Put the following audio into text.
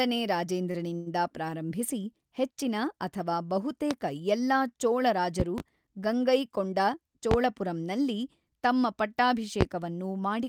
ಒಂದನೇ ರಾಜೇಂದ್ರನಿಂದ ಪ್ರಾರಂಭಿಸಿ ಹೆಚ್ಚಿನ ಅಥವಾ ಬಹುತೇಕ ಎಲ್ಲಾ ಚೋಳ ರಾಜರು ಗಂಗೈಕೊಂಡ ಚೋಳಪುರಂನಲ್ಲಿ ತಮ್ಮ ಪಟ್ಟಾಭಿಷೇಕವನ್ನು